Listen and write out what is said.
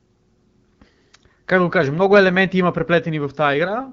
как да го кажа, много елементи има преплетени в тази игра.